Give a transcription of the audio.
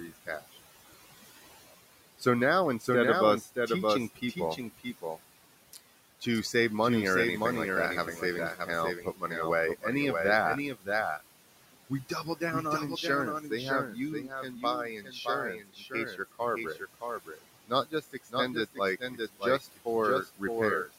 cash. So now instead of us teaching people to save money or anything like that, have a savings account, put money away, any of that, we double down on insurance. They have you can buy insurance in case your car breaks. Not just extended like it's just for repairs.